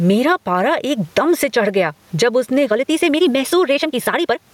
मेरे पारा एकदम से चढ़ गया जब उसने गलती से मेरी मैसूर रेशम की साड़ी पर